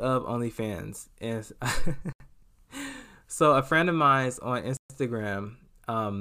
of OnlyFans, is so a friend of mine's on Instagram. Um,